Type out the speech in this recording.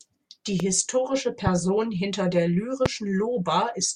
Die historische Person hinter der lyrischen Loba ist